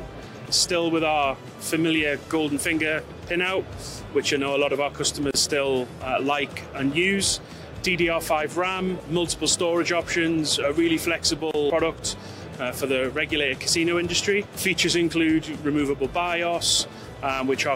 still with our familiar golden finger pinout, which I know a lot of our customers still uh, like and use. DDR5 RAM, multiple storage options, a really flexible product uh, for the regulated casino industry. Features include removable BIOS, um, which our